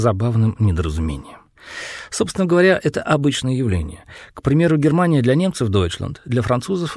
забавным недоразумениям. Собственно говоря, это обычное явление. К примеру, Германия для немцев – Дойчланд, для французов